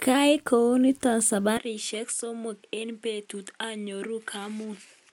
Ngaai kounitok sabarishek somok eng betut anyoru kamung.